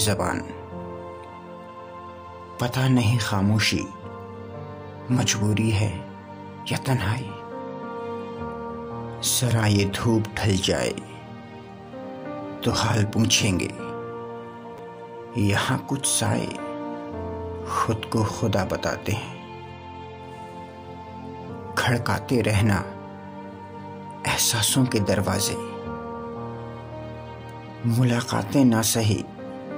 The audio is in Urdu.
زبان پتہ نہیں خاموشی مجبوری ہے یا تنہائی سرائے دھوپ ڈھل جائے تو حال پوچھیں گے یہاں کچھ سائے خود کو خدا بتاتے ہیں کھڑکاتے رہنا احساسوں کے دروازے ملاقاتیں نہ سہی